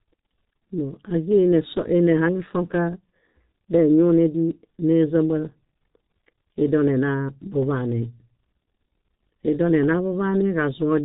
Ázie íi nehaŋefõka deñuune díi nézambala, íi donena buḃaane, íi donena buḃaane: kazũ